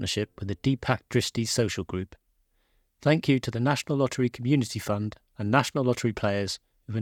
partnership with the Dipak Dristi Social Group. Thank you to the National Lottery Community Fund and National Lottery players who've